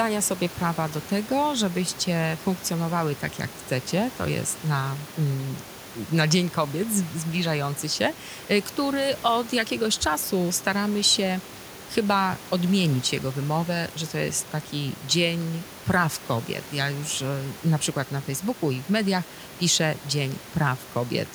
sobie prawa do tego, żebyście funkcjonowały tak jak chcecie. To jest na mm, na Dzień Kobiet zbliżający się, y, który od jakiegoś czasu staramy się chyba odmienić jego wymowę, że to jest taki dzień praw kobiet. Ja już y, na przykład na Facebooku i w mediach piszę Dzień Praw Kobiet.